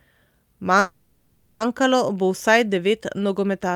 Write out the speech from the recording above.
Manjkalo bo vsaj devet nogometašev.